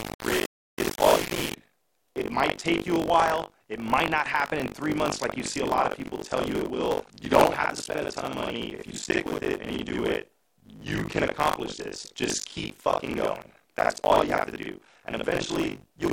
and grit is all you need. It might take you a while, it might not happen in three months, like you see a lot of people tell you it will. You don't have to spend a ton of money. If you stick with it and you do it, you can accomplish this. Just keep fucking going. That's all you have to do. And eventually, you'll